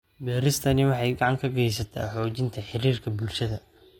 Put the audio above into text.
Beeristani waxay gacan ka geysataa xoojinta xiriirka bulshada.